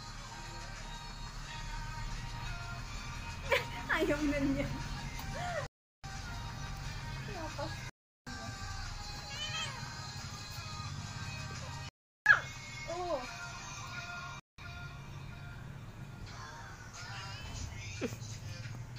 Ayaw na niya. Napastak niya. Oo. Oh.